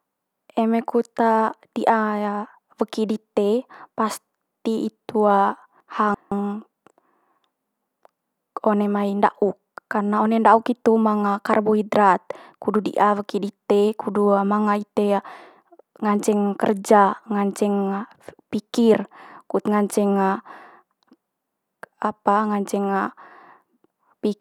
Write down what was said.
Eme kut di'a weki dite pasti itu one mai nda'uk, karna one nda'uk hitu manga karbohidrat, kudu di'a weki dite kudu manga ite nganceng kerja, nganceng pikir, kut nganceng apa nganceng pikir